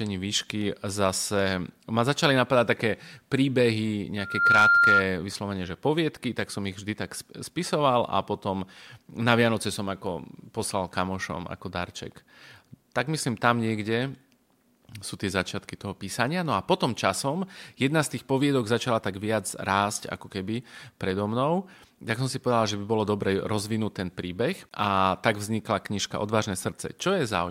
výšky, zase ma začali napadať také príbehy, nejaké krátke vyslovene, že poviedky, tak som ich vždy tak spisoval a potom na Vianoce som ako poslal kamošom ako darček. Tak myslím tam niekde sú tie začiatky toho písania. No a potom časom jedna z tých poviedok začala tak viac rásť ako keby predo mnou. Tak som si povedal, že by bolo dobre rozvinúť ten príbeh a tak vznikla knižka Odvážne srdce. Čo je